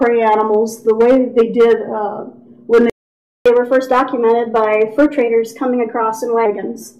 prey animals the way they did uh, when they were first documented by fur traders coming across in wagons.